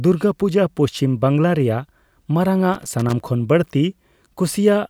ᱫᱩᱨᱜᱟᱹᱯᱩᱡᱟᱹ ᱯᱩᱪᱷᱤᱢ ᱵᱟᱝᱞᱟ ᱨᱮᱭᱟᱜ ᱢᱟᱨᱟᱝ ᱟᱜ, ᱥᱟᱱᱟᱢ ᱠᱷᱚᱱ ᱵᱟᱹᱲᱛᱤ ᱠᱩᱥᱤᱭᱟᱜ